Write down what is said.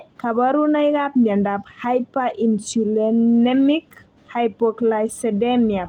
kaborunoikab miondop hyperinsulinemic hypoglycemia